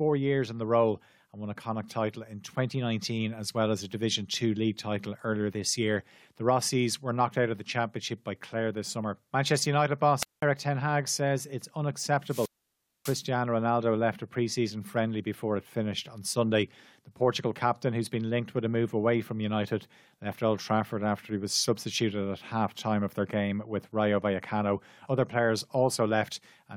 four years in the role and won a Connacht title in 2019, as well as a Division Two league title earlier this year. The Rossies were knocked out of the championship by Clare this summer. Manchester United boss Erik Ten Hag says it's unacceptable Cristiano Ronaldo left a pre-season friendly before it finished on Sunday. The Portugal captain, who's been linked with a move away from United, left Old Trafford after he was substituted at half-time of their game with Rayo Vallecano. Other players also left, and